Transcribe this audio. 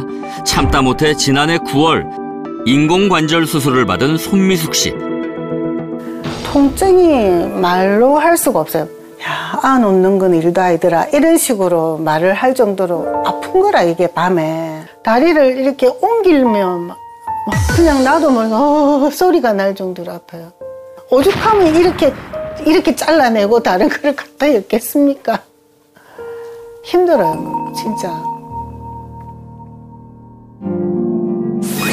참다 못해 지난해 9월 인공관절 수술을 받은 손미숙 씨. 통증이 말로 할 수가 없어요. 야, 안 아, 웃는 건 일도 아니더라. 이런 식으로 말을 할 정도로 아픈 거라, 이게 밤에. 다리를 이렇게 옮기면 그냥 나도 모르게 어, 소리가 날 정도로 아파요. 오죽하면 이렇게 이렇게 잘라내고 다른 거를 갖다 였겠습니까? 힘들어요, 진짜.